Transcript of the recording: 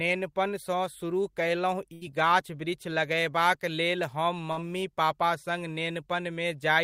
नेनपन सऽ सुरूह कयलहुँ ई गाछ वृक्ष लगएबाक लेल हम मम्मी पापा सङ्ग नेनपनमे जाइत